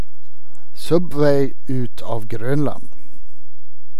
Subway ut av Grønland!